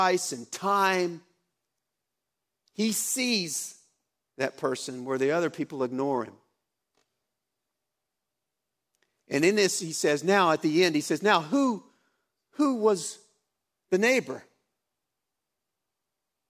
and time he sees that person where the other people ignore him and in this he says now at the end he says now who who was the neighbor